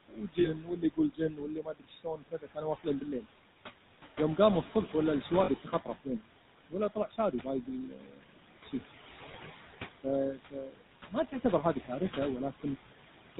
وجن واللي يقول جن واللي ما ادري شلون كذا كانوا واصلين بالليل يوم قاموا الصبح ولا الشواذي تخطرف بينهم ولا طلع شاذي بايق الشيس فما تعتبر هذه كارثه ولكن